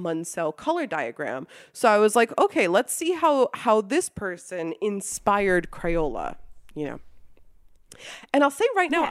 Munsell color diagram. So I was like, okay, let's see how how this person inspired Crayola, you know. And I'll say right now, yeah.